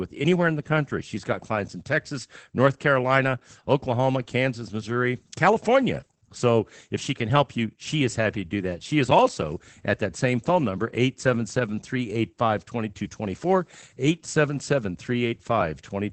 with anywhere in the country. She's got clients in Texas, North Carolina, Oklahoma, Kansas, Missouri, California. So if she can help you, she is happy to do that. She is also at that same phone number, 877-385-2224, 877-385-2224.